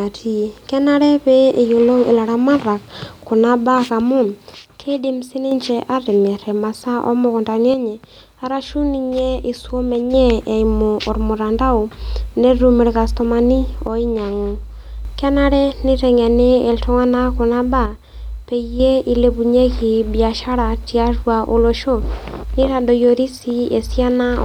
natii. Kenare pee eyiolou ilaramatak kuna baa amu keidim sininche atimirr imasaa omukuntani enye arashu ninye isuam enyee eimu olmutandao netum ilkastomani oinyang'u. Kenare neiteng'eni iltung'anak kuna baa peyie eilepunyeki biashara tiatua olosho neitadoyori sii esiana